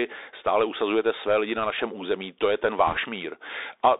stále usazujete své lidi na našem území, to je ten váš mír. A